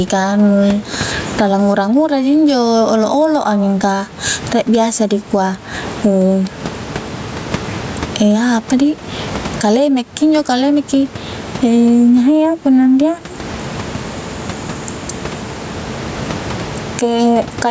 tala ngura-nguraji injo olo-olo a mingka rie biasa dikua apadi kaleme kinjo kaleme ki nyaha iya punna ni anui kek